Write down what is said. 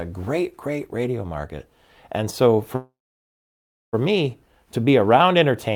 a great, great radio market. And so for me, to be around entertainment